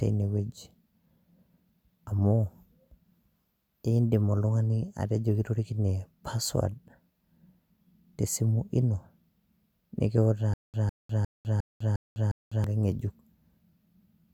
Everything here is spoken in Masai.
teinewueji. Amuu indim oltungani atejo kitorikine password tesimu ino nikiutaa enkae ngejuk.